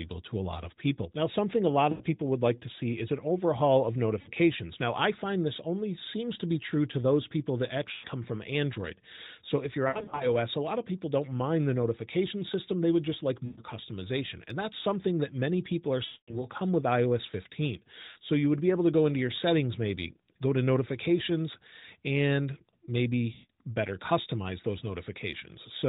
to a lot of people. Now, something a lot people would like to see is an overhaul of notifications. Now, I find this only seems to be true to those people that actually come from Android. So if you're on iOS, a lot of people don't mind the notification system. They would just like customization. And that's something that many people are will come with iOS 15. So you would be able to go into your settings, maybe go to notifications and maybe better customize those notifications.